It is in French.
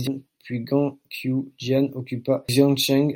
puis Guanqiu Jian occupa Xiangcheng